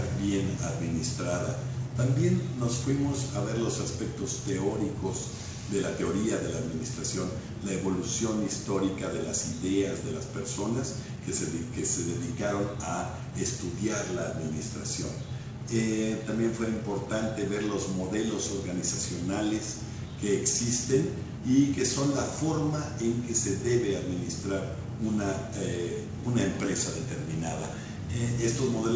bien administrada. También nos fuimos a ver los aspectos teóricos de la teoría de la administración, la evolución histórica de las ideas de las personas que se, que se dedicaron a estudiar la administración también fue importante ver los modelos organizacionales que existen y que son la forma en que se debe administrar una, eh, una empresa determinada. Eh, estos modelos